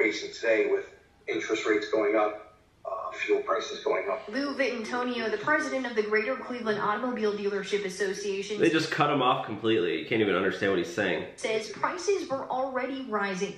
facing today with interest rates going up fuel prices going up. Lou Vitantonio, the president of the Greater Cleveland Automobile Dealership Association, they just cut him off completely. You can't even understand what he's saying. Says prices were already rising